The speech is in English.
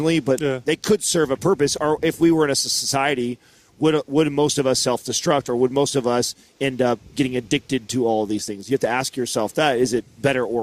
but yeah. they could serve a purpose. Or if we were in a society would, would most of us self destruct or would most of us end up getting addicted to all of these things? You have to ask yourself that. Is it better or